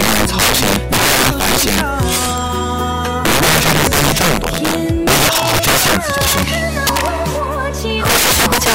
让人操心，你还让人烦心。你一个人身上担了这么多的担，你也得好好珍惜你自己的身体。何时学会教